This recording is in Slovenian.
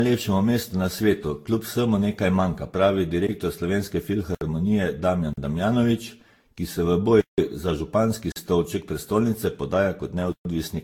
Najlepšemu mestu na svetu kljub vsemu nekaj manjka, pravi direktor Slovenske filharmonije Damjan Damjanovič, ki se v boj za županski stolček prestolnice podaja kot neodvisni